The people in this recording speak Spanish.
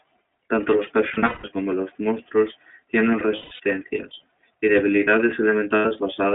Tanto los personajes como los monstruos tienen resistencias y debilidades elementales basadas